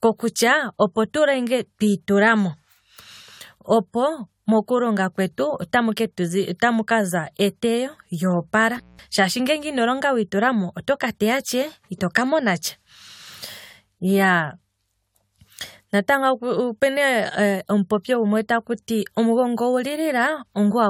ko kutya, opo tu longe twiitulamo, mokulonga kwetu otamu ke otamu kaza eteyo lyoopala, shaashi nge ino longa wiitulamo otoka teya tshee? Itoka monatsha, iyaa, natango opena omupopyo gumwe taku ti; omugongo wu lilila ongu